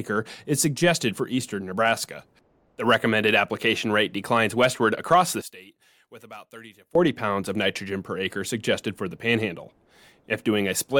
acre is suggested for eastern Nebraska. The recommended application rate declines westward across the state, with about 30 to 40 pounds of nitrogen per acre suggested for the panhandle. If doing a split